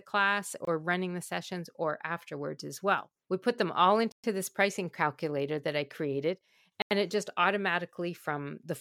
class or running the sessions or afterwards as well. We put them all into this pricing calculator that I created, and it just automatically, from the